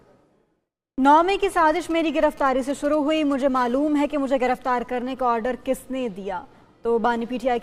नौमे की साजिश मेरी गिरफ्तारी से शुरू हुई मुझे मालूम है कि मुझे गिरफ्तार करने का ऑर्डर किसने दिया तो बानी पीटीआई